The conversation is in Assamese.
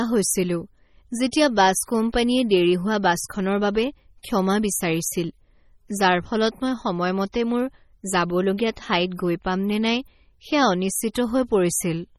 হৈছিলো যেতিয়া বাছ কোম্পানীয়ে দেৰি হোৱা বাছখনৰ বাবে ক্ষমা বিচাৰিছিল, যাৰ ফলত মই সময়মতে মোৰ যাবলগীয়া ঠাইত গৈ পাম নে নাই সেয়া অনিশ্চিত হৈ পৰিছিল।